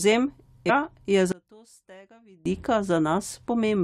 evra je zato s tega vidika za nas pomemben.